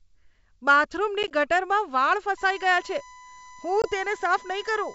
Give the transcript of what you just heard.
બાથરૂમની ગટરમાં વાળ ફસાઈ ગયા છે. હું તેને સાફ નહીં કરું.